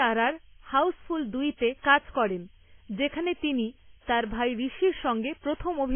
starrer Housefull দুইতে কাজ করেন, যেখানে তিনি তাঁর ভাই ঋষির সঙ্গে প্রথম